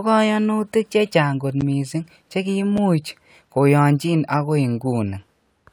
koyonutik chechang kot missing chi kiimuch koyonjin agoi nguni